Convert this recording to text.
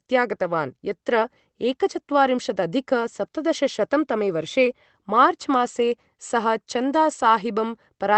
प्रत्यागतवान्, यत्र एकचत्वारिंशदधिक सप्तदशशतं तमवर्षे मार्च् मासे सः चन्दा साहिबं